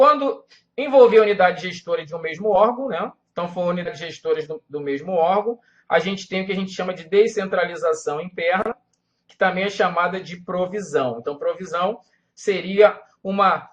Quando envolver unidades gestoras de um mesmo órgão, né? então for unidades gestoras do, do mesmo órgão, a gente tem o que a gente chama de descentralização interna, que também é chamada de provisão. Então, provisão seria uma